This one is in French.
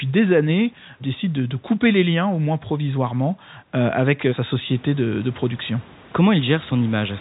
des années, décide de, de couper les liens, au moins provisoirement, avec sa société de, production. Comment il gère son image à